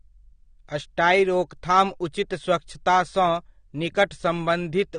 स्टाइ रोकथाम उचित स्वच्छतासँ निकट सम्बन्धित